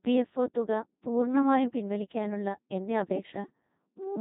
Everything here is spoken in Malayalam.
ഇ.പി.എഫ്.ഒ. തുക പൂർണ്ണമായും പിൻവലിക്കാനുള്ള എന്‍റെ അപേക്ഷ